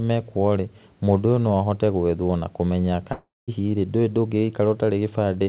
mekwo rĩ, mũndũ ũyũ no ahote gwethwo na kũmenya hihi, ndũĩ ndũngĩgĩikara ũtarĩ gĩbandĩ